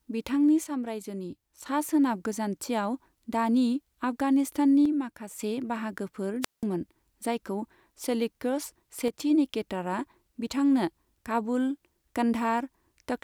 बिथांनि साम्रायजोनि सा सोनाब गोजान्थियाव दानि आफगानिस्ताननि माखासे बाहागोफोर दंमोन, जायखौ सेल्युक'स सेथि निकेटारआ बिथांनो काबुल, कन्धार,